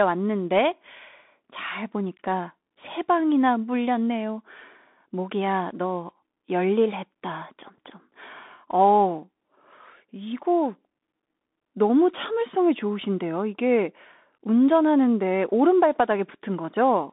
왔는데 잘 보니까 세 방이나 물렸네요. 모기야, 너 열일했다. 점점. 어. 이거 너무 참을성이 좋으신데요. 이게 운전하는데 오른발바닥에 붙은 거죠?